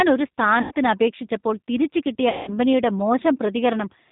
ഒരു സ്ഥാനത്തിന് അപേക്ഷിച്ചപ്പോൾ, തിരിച്ചു കിട്ടിയ കമ്പനിയുടെ മോശം പ്രതികരണം